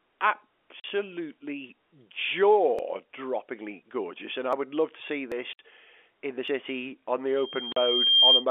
absolutely jaw droppingly gorgeous. And I would love to see this in the city, on the open road, on a